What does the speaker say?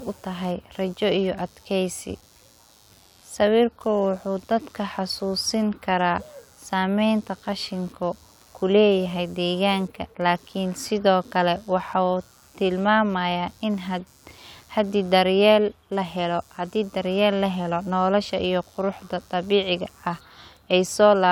utahay rajo iyo adkeysi. Sawirku wuxu dadku xasuusin kara sameyntu qashiku kuleyahay degaanka lakin sidhoo kale wuxu tilmamaya in hadi daryel lahelo nolosha iyo quruxda dabiciga ha ey soo